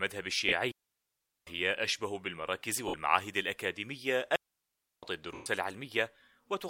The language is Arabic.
المذهب الشيعي وهي أشبه بالمراكز والمعاهد الأكاديمية تعطي الدروس العلمية